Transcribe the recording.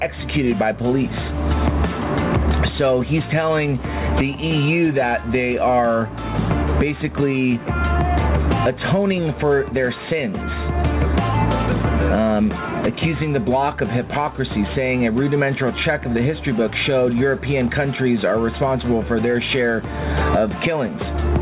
executed by police. So he's telling the EU that they are basically atoning for their sins um, accusing the bloc of hypocrisy, saying a rudimental check of the history book showed European countries are responsible for their share of killings.